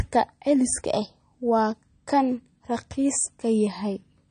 Dharka celiska ah waa ka raqiisan yihiin.